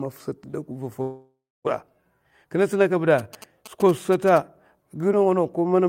mafa sata va fau zura. ko mana